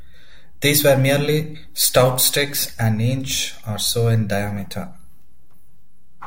These were merely stout sticks an inch or so in diameter.